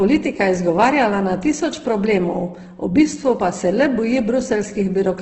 politika izgovarjala na tisoč problemov, v bistvu pa se le boji bruseljskih